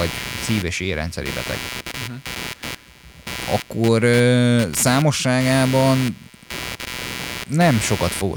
vagy szív- és érrendszeri beteg, uh-huh. akkor ö, számosságában nem sokat fogod